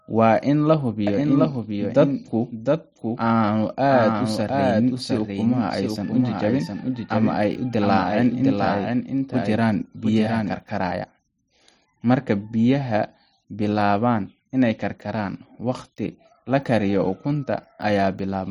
Waa in la hubiyaa in dabku aanu aad u sarreyn, si ukunta aysan u jajabin ama u dillaacin inta ay ku jiraan biyaha karkaraya. Marka biyaha bilaabaan inay karkaraan, wakhtiga la kariyo ukunta ayaa bilaabmaa.